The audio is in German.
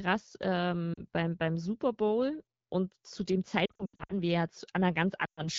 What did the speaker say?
krass ähm, beim, beim Super Bowl. Und zu dem Zeitpunkt waren wir ja zu, an einer ganz anderen